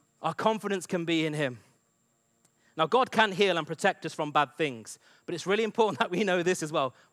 Our confidence can be in Him. Now, God can heal and protect us from bad things, but it's really important that we know this as well.